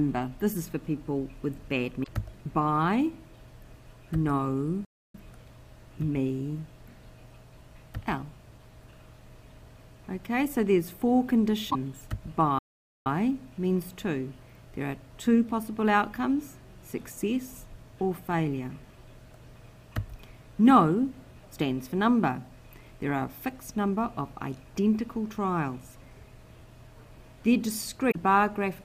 This is for people with bad By, no, me, L. Okay, so there's four conditions. By means two. There are two possible outcomes, success or failure. No stands for number. There are a fixed number of identical trials. They're discrete. bar graph,